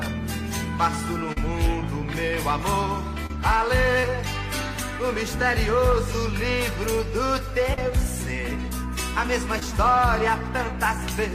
Passo no mundo, meu amor, a ler o misterioso livro do teu ser a mesma história tantas